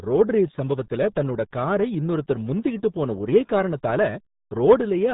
road rage சம்பவத்துல, தன்னோட காரை இன்னொருத்தர் முந்திட்டு போன ஒரே காரணத்தால, ரோடுலயே